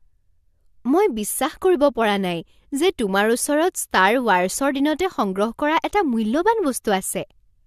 মই বিশ্বাস কৰিব পৰা নাই যে তোমাৰ ওচৰত ষ্টাৰ ৱাৰছৰ দিনতে সংগ্ৰহ কৰা এটা মূল্যৱান বস্তু আছে।